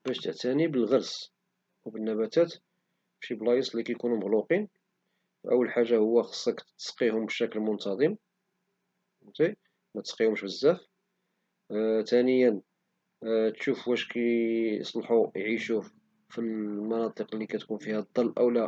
باش تعتاني بالغرس وبالنباتات لي كيكونو في شي بلايص لي كيكونو مغلوقين أول حاجة خصك تسقيهم بشكل منتظم، فهمت، متسقيهومش بزاف، ثانيا تشوف واش كيصلحو يعيشو في المناطق لي كيكون فيها الظل أولا